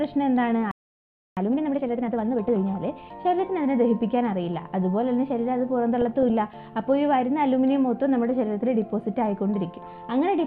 പ്രശ്നം എന്താണ് അലുമിനിയം നമ്മുടെ ശരീരത്തിനകത്ത് വന്ന് വിട്ട് കഴിഞ്ഞാൽ ശരീരത്തിന് അതിനെ ദഹിപ്പിക്കാൻ അറിയില്ല അതുപോലെ തന്നെ ശരീരം അത് പുറന്തള്ളത്തുമില്ല അപ്പോൾ ഈ വരുന്ന അലുമിനിയം മൊത്തം നമ്മുടെ ശരീരത്തിൽ ഡിപ്പോസിറ്റ് ആയിക്കൊണ്ടിരിക്കും അങ്ങനെ